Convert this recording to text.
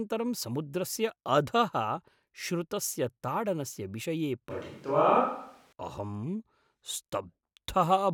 समुद्रस्य अधः श्रुतस्य ताडनस्य विषये पठित्वा अहं स्तब्धः